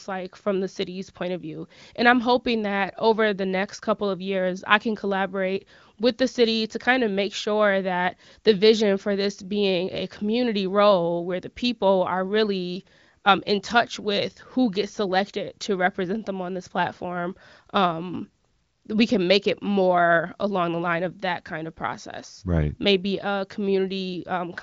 like from the city's point of view. And I'm hoping that over the next couple of years, I can collaborate with the city to kind of make sure that the vision for this being a community role where the people are really um, in touch with who gets selected to represent them on this platform um, we can make it more along the line of that kind of process. Right. Maybe a community um,